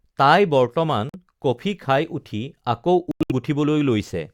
তাই বৰ্তমান কফি খাই উঠি আকৌ ঊল গুঠিবলৈ লৈছে